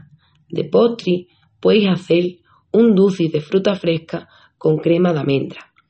De postri, pueis hazel un duci de frutas frescas con crema d'amendras.